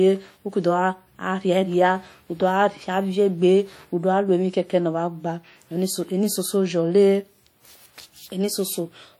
uki dan ria-ria dor gha vie gbe udo gha lue mi keke nor mhan gba eni keke